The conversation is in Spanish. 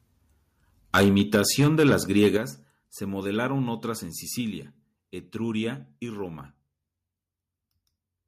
A imitación de las griegas, se modelaron otras en Sicilia, Etruria y Roma.